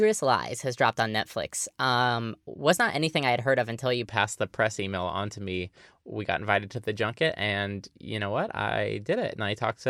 Lies has dropped on Netflix. Um, was not anything I had heard of until you passed the press email on to me. We got invited to the junket, and you know what? I did it, and I talked